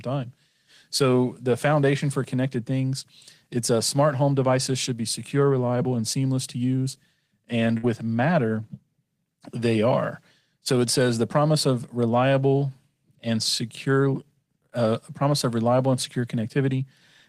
time. So the Foundation for Connected Things it's a smart home devices should be secure, reliable, and seamless to use. And with Matter, they are. So it says the promise of reliable and secure, uh, promise of reliable and secure connectivity.